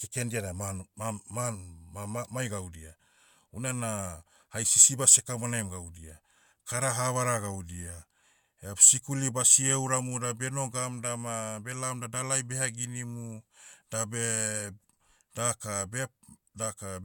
kekendia dan ma no- ma- ma- ma- ma- mai gaudia. Una na, hai sisiba sekamonaim gaudia. Kara havara gaudia. Eb- sikuli basieuramu da benogam dama belaom da dalai beha ginimu, dabeh, daka be- daka